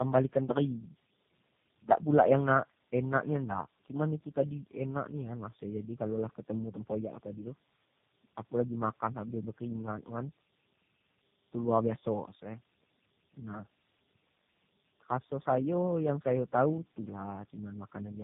sambal ikan teri, dak pulak yang dak enak pulak dak, cuma iyo tu tadi enank nian raso nyo jadi kalo lah ketemu tempoyak tad tu apo lagi lah makan sambal bekeringat kan, tu laur baiso raso e, nah raso sayo yang sayo tau tu lah makanan